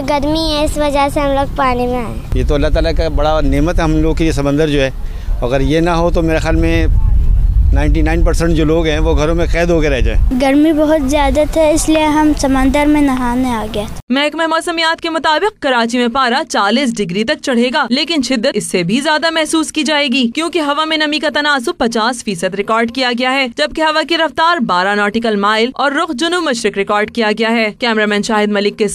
गर्मी है इस वजह से हम लोग पानी में आए ये तो अल्लाह ताला का बड़ा नेमत है हम लोग की लिए समंदर जो है अगर ये ना हो तो मेरे ख्याल में 99 परसेंट जो लोग हैं वो घरों में कैद होकर रह जाए गर्मी बहुत ज्यादा था इसलिए हम समंदर में नहाने आ गए महकमा याद के मुताबिक कराची में पारा 40 डिग्री तक चढ़ेगा लेकिन शिद्दत इससे भी ज्यादा महसूस की जाएगी क्योंकि हवा में नमी का तनासब 50 फीसद रिकॉर्ड किया गया है जबकि हवा की रफ्तार 12 नॉटिकल माइल और रुख जुनू मशरक रिकॉर्ड किया गया है कैमरामैन शाहिद मलिक के